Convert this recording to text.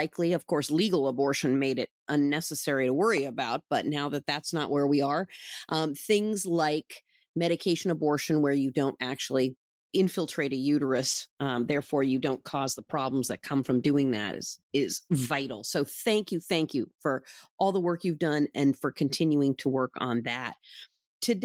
likely. Of course, legal abortion made it unnecessary to worry about, but now that that's not where we are, um, things like medication abortion, where you don't actually infiltrate a uterus, um, therefore you don't cause the problems that come from doing that is is vital. So thank you, thank you for all the work you've done and for continuing to work on that. Today,